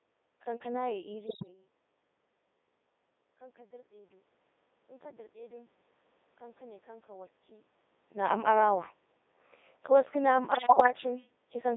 kan ka naje iri gayi kanka dereledu inka derdedun kankane kanka waski na aam arawa ka waski na aam arawacin he kan